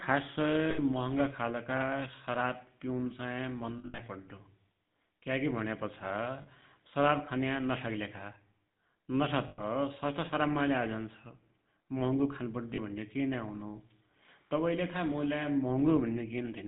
खासै महंगा खालका सराब पिउनु मन नाई पड्डो, क्याकी भुण्यापछा सराब खान्या नसाकि लेखा, नसा त सस्ता सराब माइ लै आइझान्छ, महँगो खान पड्ड्या भुण्या केइ नाइँ हुनो। तबैकी लिखा मुइलाई महँगो भुण्या केन थिन,